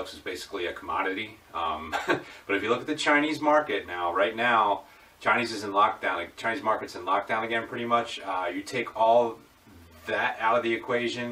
was basically a commodity. Um, but if you look at the Chinese market now, right now, Chinese is in lockdown. Like, Chinese market's in lockdown again, pretty much. Uh, you take all that out of the equation,